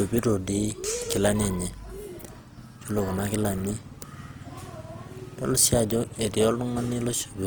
eishopito nkilani enye. Ore kuna kilani dol sii ajo etii oltungani oishopito